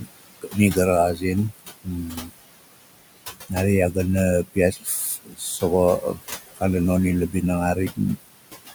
nia ga rexaazing naari gana piyaat soxo a kaana non ila bina xaarik